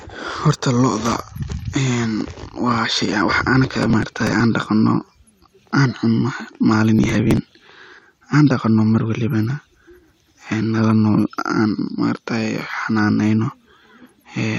Horta lodaa ee waa shey waax anaga aan daqano, aan cuno maliin iyo haween, aan daqano mar walibana, nala nol ee aan xananeyno, ee